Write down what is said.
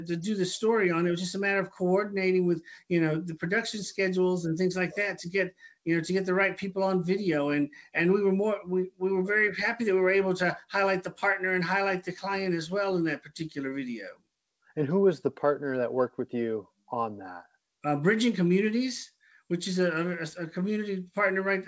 to do the story on it was just a matter of coordinating with you know the production schedules and things like that to get you know to get the right people on video and and we were more we, we were very happy that we were able to highlight the partner and highlight the client as well in that particular video and who was the partner that worked with you on that? Uh, Bridging Communities which is a, a, a, community partner, right?